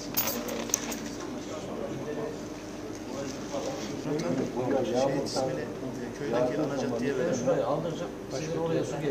Şey ismini e, köydeki ana caddeye verelim. Şuraya aldıracak. Sizin oraya su